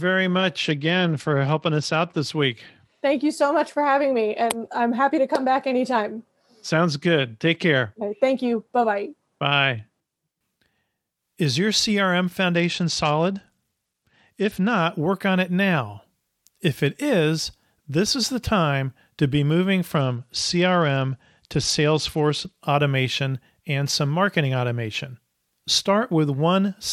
very much again for helping us out this week. Thank you so much for having me, and I'm happy to come back anytime. Sounds good. Take care. thank you. Bye bye. Bye. Is your CRM foundation solid? If not, work on it now. If it is, this is the time to be moving from CRM to Salesforce automation and some marketing automation. Start with one